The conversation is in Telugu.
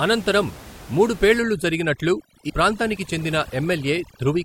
అనంతరం, మూడు పేలుళ్లు జరిగినట్లు ప్రాంతానికి చెందిన ఎమ్మెల్యే